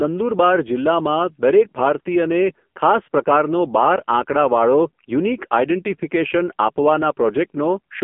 નંદુરબાર જિલ્લામાં, દરેક ભારતીયને ખાસ પ્રકારનો બાર આંકડાવાળો, યુનિક આઇડેન્ટિફિકેશન આપવાના પ્રોજેક્ટનો,